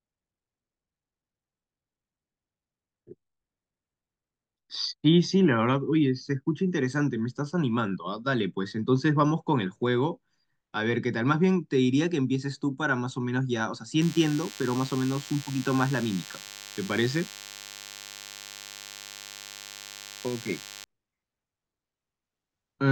Sí, sí, la verdad, oye, se escucha interesante, me estás animando, ah, Dale, pues, entonces vamos con el juego. A ver, ¿qué tal? Más bien te diría que empieces tú para más o menos ya, o sea, sí entiendo, pero más o menos un poquito más la mímica. ¿Te parece? Ok.